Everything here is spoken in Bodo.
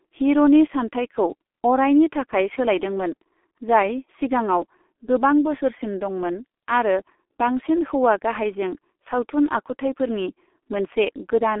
हिर'नि सानथायखौ अरायनि थाखाय सोलायदोंमोन, जाय सिगांआव गोबां बोसोरसिम दंमोन आरो बांसिन हौवा गाहायजों सावथुन आखुथायफोरनि मोनसे गोदान